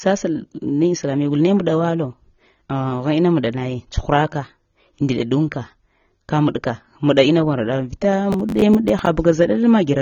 sasal daŋ islamiya gol, ne məɗawa lo? Aghŋ-aghŋ ina məɗanayiŋ, tsuhuraka ndiɗaɗuŋka, ka məɗka məɗa inunda məɗ aɗalo, vita məɗɗe-meɗ-ɗe ha bugunda zeɗaɗ ma gyarana